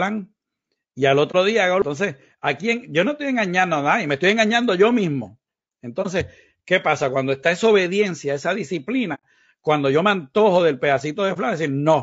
flan y al otro día hago lo Entonces, aquí Yo no estoy engañando a nadie, me estoy engañando yo mismo. Entonces, ¿qué pasa? Cuando está esa obediencia, esa disciplina, cuando yo me antojo del pedacito de flan, decir, no,